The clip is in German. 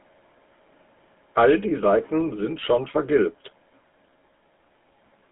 All die Seiten sind schon vergilbt.